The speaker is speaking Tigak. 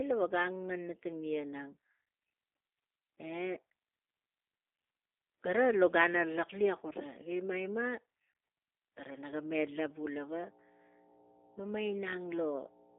lava ga ngani tang ngien eh gara lo gan lo naga laklik uva ga inua inua gave naga meh lavu lava mema inang lo